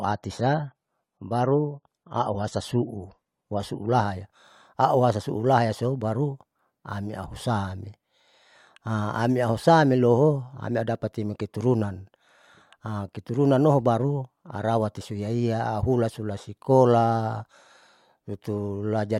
loatisa baru auhasasu'u hasasu'u laae auhasasu'u laasobaru ami ausahani ami ausahani loho ami adapati keturunan keturunan noho baru arau poaitu suiaia auhulasula sikola lutu la jadi